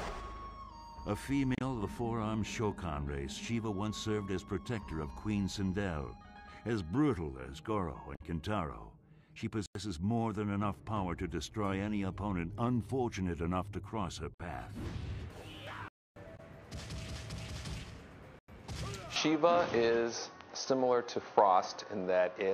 A female of the four-armed Shokan race, Sheeva once served as protector of Queen Sindel. As brutal as Goro and Kintaro, she possesses more than enough power to destroy any opponent unfortunate enough to cross her path. Sheeva is similar to Frost in that